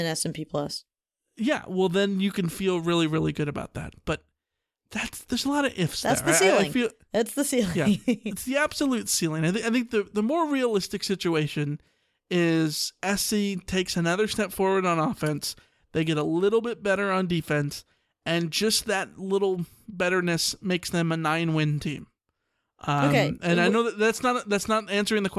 in S&P plus. Yeah, well then you can feel really really good about that. But that's there's a lot of ifs that's there. the ceiling I, I feel, that's the ceiling it's the absolute ceiling I, th- I, think the, the more realistic situation is sc takes another step forward on offense they get a little bit better on defense, and just that little betterness makes them a nine win team. Um, okay, and I know that that's not that's not answering the